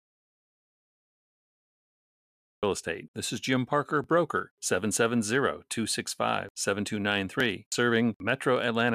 Real Estate. This is Jim Parker, broker, 770-265-7293, serving metro Atlanta